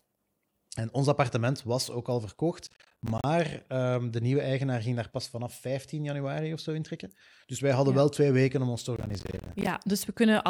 En ons appartement was ook al verkocht, maar ehm, de nieuwe eigenaar ging daar pas vanaf 15 januari of zo intrekken. Dus wij hadden wel twee weken om ons te organiseren. Ja, dus we kunnen